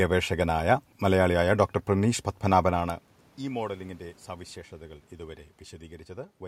ഗവേഷകനായ മലയാളിയായ ഡോക്ടർ പ്രണീഷ് പത്മനാഭനാണ് ഈ മോഡലിംഗിന്റെ സവിശേഷതകൾ ഇതുവരെ വിശദീകരിച്ചത്